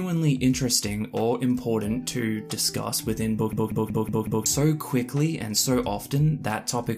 interesting or important to discuss within booktube so quickly and so often that topic